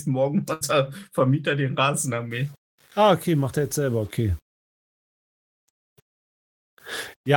Morgen unser Vermieter den Rasen ermäht. Ah, okay, macht er jetzt selber, okay. Ja, also